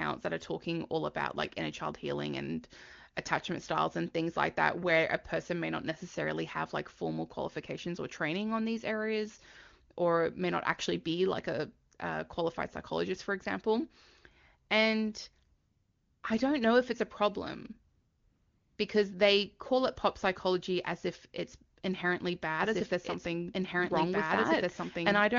accounts that are talking all about like inner child healing and attachment styles and things like that, where a person may not necessarily have like formal qualifications or training on these areas, or may not actually be like a, a qualified psychologist, for example. And I don't know if it's a problem because they call it pop psychology as if it's inherently bad as if there's something wrong with that. And I